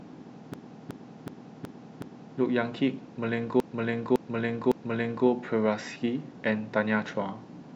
Look Yan Kit Milenko Prvacki and Tanya Chua